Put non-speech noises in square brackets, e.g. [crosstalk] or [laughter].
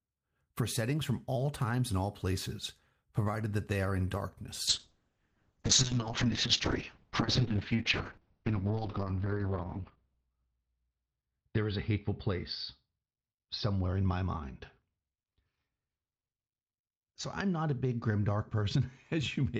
For settings from all times and all places, provided that they are in darkness. This is an alternate history, present and future, in a world gone very wrong. There is a hateful place somewhere in my mind. So I'm not a big grim dark person, [laughs] as you may